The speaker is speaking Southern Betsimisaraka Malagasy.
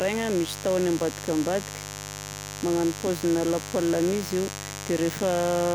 paraigna misy tahony ambadika ambadika magnano paozina lapoaly mia izy io. Dia rehefa